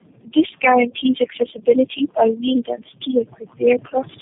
This guarantees accessibility by wheeled and ski equipped aircraft